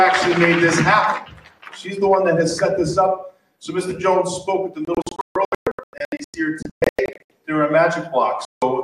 actually made this happen. She's the one that has set this up. So Mr. Jones spoke at the middle school earlier, and he's here today. They're a magic block. So